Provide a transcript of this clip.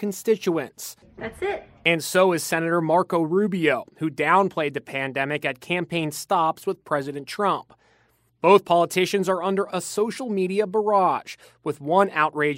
constituents. That's it. And so is Senator Marco Rubio, who downplayed the pandemic at campaign stops with President Trump. Both politicians are under a social media barrage, with one outraged